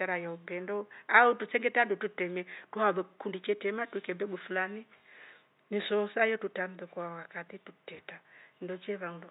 ya upendo, au tusengete handu tutreme truharuwe kikundi chetrema tuikiye mbegu fulani nisosayo trutamle kwa wakati trutretra ndo cheva